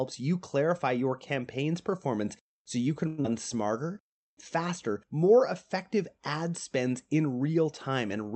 helps you clarify your campaign's performance so you can run smarter, faster, more effective ad spends in real time and